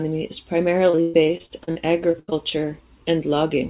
is primarily based on agriculture and logging.